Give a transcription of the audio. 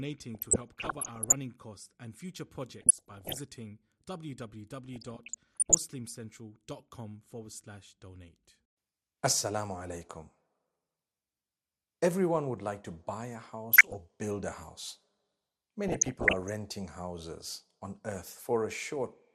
donating to help cover our running costs and future projects by visiting www.muslimcentral.com forward slash donate. Assalamu alaikum. Everyone would like to buy a house or build a house. Many people are renting houses on earth for a short